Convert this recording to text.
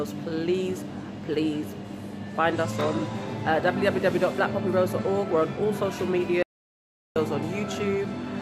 please, please find us on uh, www.blackpoppyrose.org. We're on all social medias. videos on YouTube.